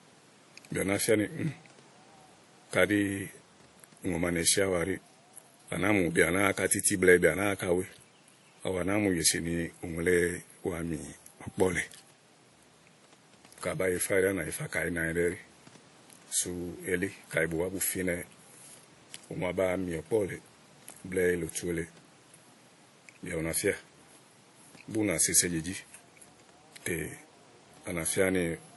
bìà bù nàáa fía nì káɖi ùŋò màa nèe siáwa ɛɖíì à nàá mùbìà nàáa áŋka titi blɛ̀ɛ bìà nàáa áŋka we. awu à nàáa mù jèsì nì ùŋle wàa mì ɔ̀kpɔ̀ lèe ka à bá yìifá à nà yifá ka nànyiɖe ɛɖí sú elí, kayi bùwá bù fínɛwɛ ùŋò aba wa mì ɔ̀kpɔ̀ lèeè blɛ̀ɛ ìlòtu èle bìà bu na fíà bú nà sese èjìjí tè à nà fía ni